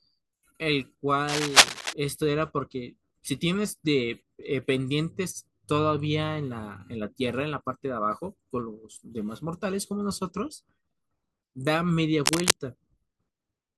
el cual esto era porque si tienes de eh, pendientes todavía en la, en la tierra, en la parte de abajo, con los demás mortales como nosotros, da media vuelta,